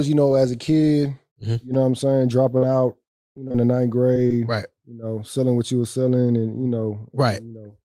you know, as a kid. Mm-hmm. You know what I'm saying? Dropping out, you know, in the ninth grade. Right. You know, selling what you were selling, and you know. Right. you know.